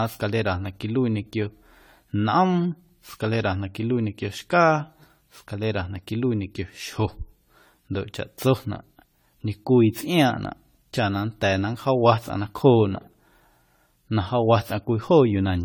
scalera na quiluii ñequio nꞌoom, scalera na quiluii ñequio xcaa, scalara na quiluii ñequio xjo ndoꞌ chaꞌtsonaꞌ ñecwii tsꞌiaaⁿꞌnaꞌ chaꞌ na nnda̱a̱ na nncjaawa tsꞌaⁿ nacjoonaꞌ na jaawa tsꞌaⁿ cwii joo yuu na